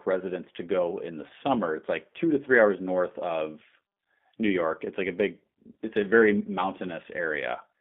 residents to go in the summer. It's like two to three hours north of New York. It's like a big, it's a very mountainous area.